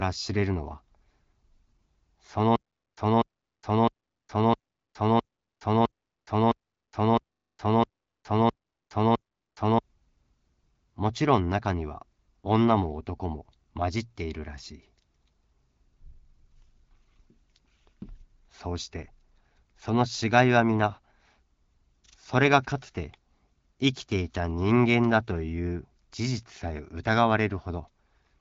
ら知れるのはそのもちろん中には女も男も混じっているらしいそうしてその死骸は皆それがかつて生きていた人間だという事実さえ疑われるほど